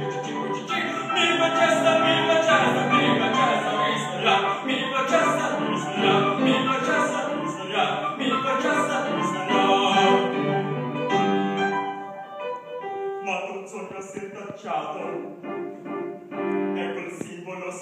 tracciato è quel simbolo